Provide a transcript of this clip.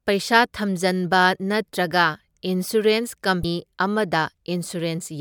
ꯄꯩꯁꯥ ꯊꯝꯖꯟꯕ ꯅꯠꯇ꯭ꯔꯒꯅ ꯏꯟꯁꯨꯔꯦꯟꯁ ꯀꯝꯄꯦꯅꯤ ꯑꯃꯗ ꯏꯟꯁꯨꯔꯦꯟ